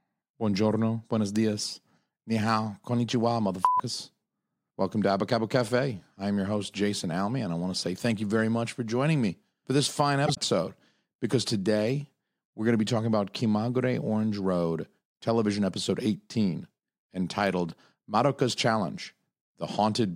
Buongiorno, buenos dias, ni hao, konnichiwa, motherfuckers. Welcome to Abacabo Cafe. I am your host, Jason Almy, and I want to say thank you very much for joining me for this fine episode because today we're going to be talking about Kimagure Orange Road, television episode 18, entitled Madoka's Challenge The Haunted